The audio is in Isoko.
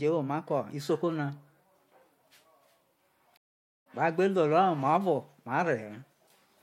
je woma erai isoko na wa gberuo̠ o re̠ woma ze re orehe